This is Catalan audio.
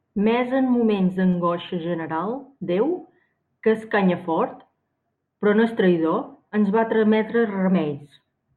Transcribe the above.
Mes en moments d'angoixa general, Déu, que escanya fort, però no és traïdor, ens va trametre remeis.